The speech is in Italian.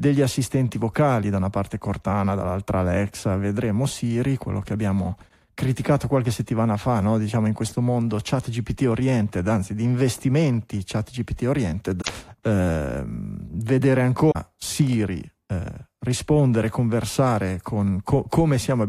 degli assistenti vocali, da una parte Cortana, dall'altra Alexa, vedremo Siri, quello che abbiamo criticato qualche settimana fa, no? diciamo in questo mondo chat GPT oriented, anzi di investimenti chat GPT oriented, eh, vedere ancora Siri eh, rispondere, conversare con co- come siamo